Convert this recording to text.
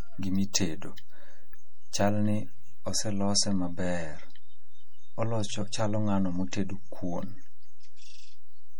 gima itedo. Chal ni oselose maber. chalo ngáno ma otedo kuon.